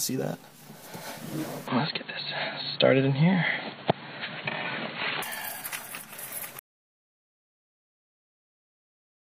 see that. Let's get this started in here.